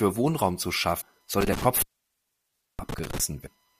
für Wohnraum zu schaffen, soll abgerissen